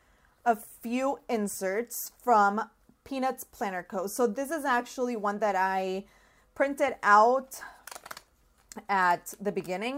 a few inserts from Peanuts Planner Co. So this is actually one that I printed out at the beginning